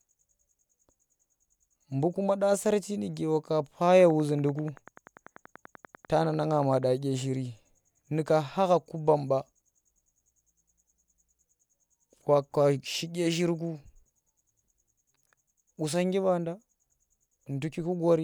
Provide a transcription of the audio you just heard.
bu kuma dya sarci nuge wa pa ye wuzhinduku tana na nga ma dya dye shiri nuka kha ha ku bamba wakashi dye shirku qusonggi banda nu nduko gori